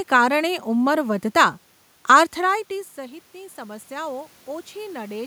કારણે ઉંમર વઘતાં, આર્થરાઈટીસ સહિતની સમસ્યાઓ ઓછી નડે